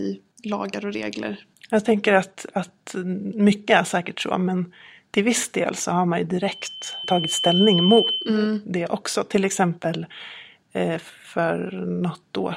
i lagar och regler. Jag tänker att, att mycket är säkert så men till viss del så har man ju direkt tagit ställning mot mm. det också. Till exempel eh, för något år